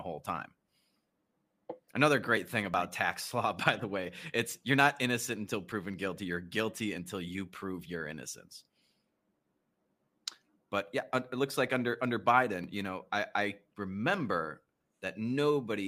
whole time. Another great thing about tax law, by the way, it's you're not innocent until proven guilty. You're guilty until you prove your innocence. But yeah, it looks like under under Biden, you know, I, I remember that nobody